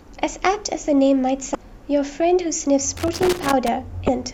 as apt as the name might your friend who sniffs protein powder isn't